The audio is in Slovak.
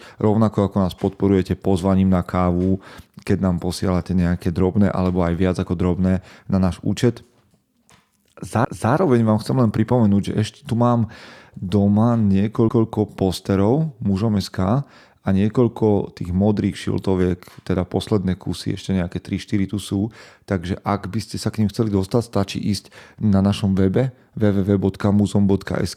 rovnako ako nás podporujete pozvaním na kávu, keď nám posielate nejaké drobné alebo aj viac ako drobné na náš účet. Zároveň vám chcem len pripomenúť, že ešte tu mám doma niekoľko posterov SK, a niekoľko tých modrých šiltoviek, teda posledné kusy, ešte nejaké 3-4 tu sú, takže ak by ste sa k ním chceli dostať, stačí ísť na našom webe www.muzom.sk